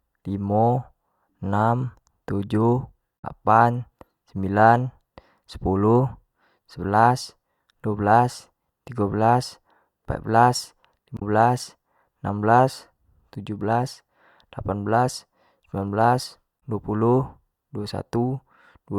limo, enam, tujuh, lapan, sembilan, sepuluh, sebelas, duo belas, tigo belas, empek belas, limo belas, enam belas, tujuh belas, lapan belas, sembilan belas, duo puluh, duo satu, duo